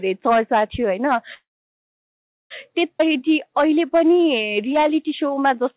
धेरै चर्चा थियो होइन त्यत्तिकै पपुल्यारिटी अहिले पनि रियालिटी सोमा जस्तै